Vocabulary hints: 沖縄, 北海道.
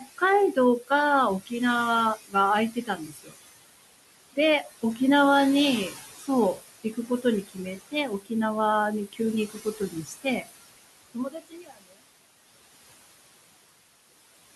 海道か沖縄が空いてたんですよ。で、沖縄に、そう、行くことに決めて、沖縄に急に行くことにして、友達にはね、なんか置き手紙して、ごめん、これからちょっ